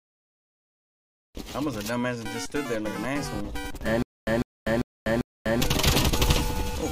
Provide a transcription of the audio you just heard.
I was a dumbass that just stood there like an asshole. And Oh,